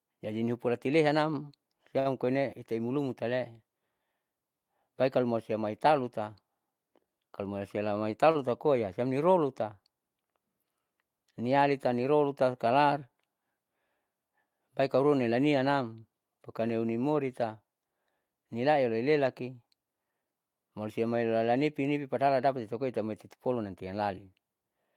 jadi niupolatinehanam siam koine itanimulumutale bai kalo malusiam maiitaluta kalo malusia lamoitalo takoa siam niroluta nialita niroluta kalar bai kalo luan niranianam pokalo loinimorita nilai loilelaki malusia mailalanipinipi padaha lanidapat ti amoi titin polun sam nialalin,